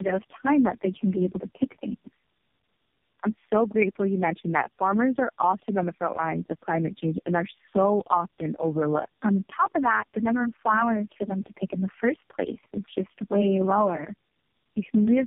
of time that they can be able to pick things. I'm so grateful you mentioned that. Farmers are often on the front lines of climate change and are so often overlooked. On top of that, the number of flowers for them to pick in the first place is just way lower. You can lose